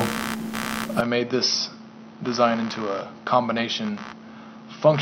I made this design into a combination